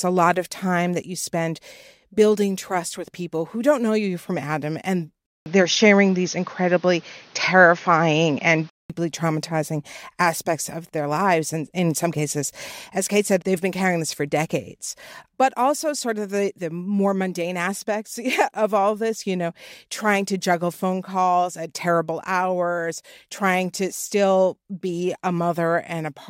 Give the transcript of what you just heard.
a lot of time that you spend building trust with people who don't know you from Adam and you know they're sharing these incredibly terrifying and deeply traumatizing aspects of their lives and in some cases as kate said they've been carrying this for decades but also sort of the, the more mundane aspects of all this you know trying to juggle phone calls at terrible hours trying to still be a mother and a